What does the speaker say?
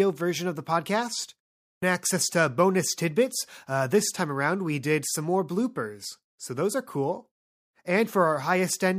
version of the podcast, access to bonus tidbits. Uh, this time around, we did some more bloopers, so those are cool. And for our highest end